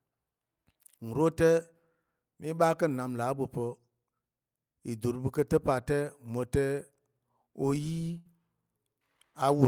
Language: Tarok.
nro te mí ɓa ka̱ nnap nlà a ɓu pa̱ idur ɓu ka̱ ta̱ pa te mwote oyi a wur